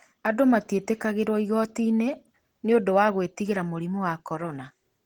andũ matiĩtĩkagĩrwo igoti-inĩ nĩ ũndũ wa gwĩtigĩra mũrimũ wa korona